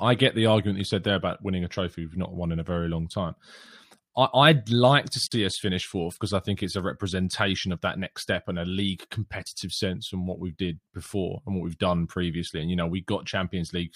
I get the argument you said there about winning a trophy we've not won in a very long time. I, would like to see us finish fourth because I think it's a representation of that next step and a league competitive sense from what we did before and what we've done previously. And you know, we got Champions League